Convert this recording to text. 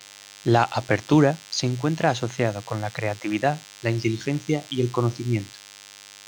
La Apertura se encuentra asociada con la creatividad, la inteligencia y el conocimiento.